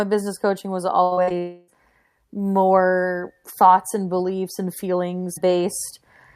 business coaching was always more thoughts and beliefs and feelings based